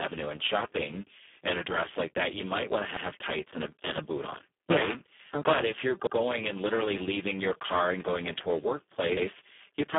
Avenue and shopping and a dress like that, you might want to have tights and a, and a boot on right? Yeah. Okay. But if you're going and literally leaving your car and going into a workplace, you